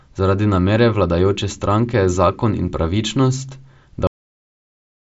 zaradi namere vladajoče stranke Zakon in pravičnost, da